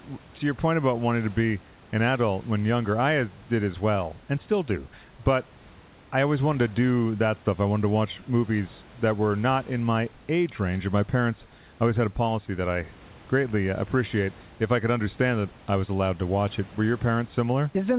to your point about wanting to be an adult when younger, I did as well and still do, but. I always wanted to do that stuff. I wanted to watch movies that were not in my age range. And my parents always had a policy that I greatly uh, appreciate if I could understand that I was allowed to watch it. Were your parents similar? Isn't